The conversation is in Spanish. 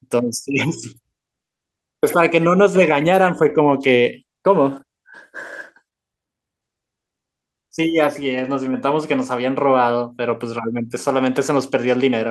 Entonces, pues para que no nos regañaran fue como que, ¿cómo? Sí, así es, nos inventamos que nos habían robado, pero pues realmente solamente se nos perdió el dinero.